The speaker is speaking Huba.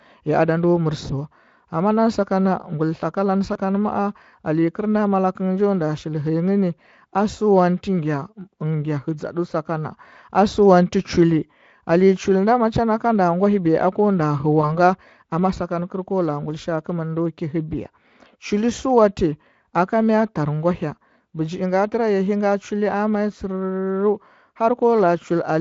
Ya ada ndo mɚr amma nan sakana nguli uakalanɚ sakanɚ ma’a, alenyi kɚr molakɚ ngɚ njo nda shil hɚyanghni asuwantɚ ngya, ngya hɚdzaɗɚ sakana, asuwantɚ chuli sase chul nda macha naka nda ngwaliibiya akonda hɚwa nga, amma sakana kɚr ko laa ngulishaa kɚmɚn ndo ki hɚbiya chuli suwati, aka mya tar ngwahya bijiinga tɚra yahi nga chulya mai har ko la’a chul